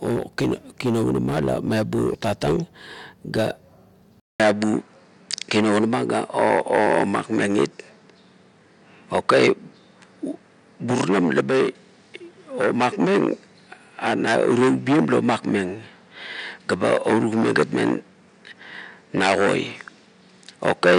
kinavunama la mabu tatang ga meabu kinavunama ga o makmeng it, okui buranam laba omakmeng ana urie ubien la omakmeng gaba urukmeng gat mena koi. Okei